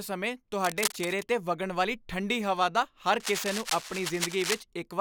ਸਮੇਂ ਤੁਹਾਡੇ ਚਿਹਰੇ 'ਤੇ ਵਗਣ ਵਾਲੀ ਠੰਡੀ ਹਵਾ ਦਾ ਹਰ ਕਿਸੇ ਨੂੰ ਆਪਣੀ ਜ਼ਿੰਦਗੀ ਵਿਚ ਇਕ